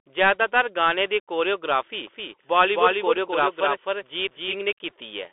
जैदातर गानें दी choreography Bollywood choreographer Jeet Singh ने कीती ऐ।